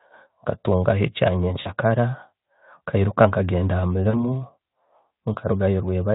nkatungayo ekya nyenkyakara nkairuka ngenda ha'muliimu. Nkarugayo